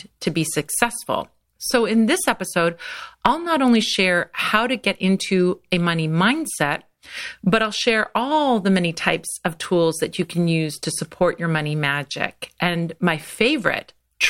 to be successful. So, in this episode, I'll not only share how to get into a money mindset but I'll share all the many types of tools that you can use to support your money magic. And my favorite